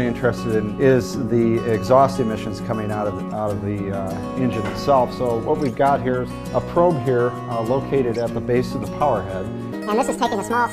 interested in is the exhaust emissions coming out of the, out of the uh, engine itself. So what we've got here is a probe here uh, located at the base of the power head. And this is taking a small